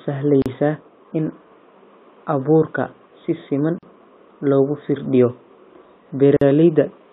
sahlaysaa in abuurka si siman loogu firdhiyo. Beeraleyda